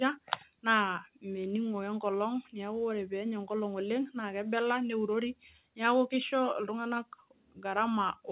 naa mening'o wenkolong niaku ore peenya enkolong oleng naa kebela neurori niaku kisho iltung'anak gharama